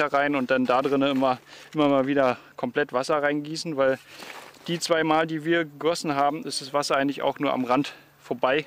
rein und dann da drinnen immer, immer mal wieder komplett Wasser reingießen, weil die zwei Mal, die wir gegossen haben, ist das Wasser eigentlich auch nur am Rand vorbei